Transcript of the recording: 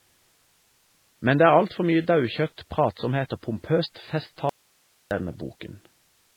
Men det er alt for mye daukjøtt, pratsomhet og pompøst festtaleri denne boken.